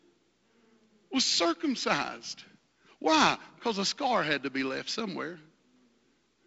was circumcised. Why? Because a scar had to be left somewhere.